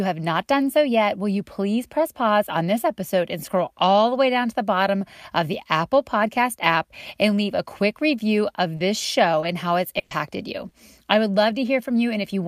have not done so yet, will you please press pause on this episode and scroll all the way down to the bottom of the Apple Podcast app and leave a quick review of this show and how it's impacted you? I would love to hear from you. And if you